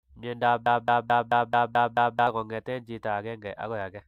Myondap kongeten chiito agenge ako age.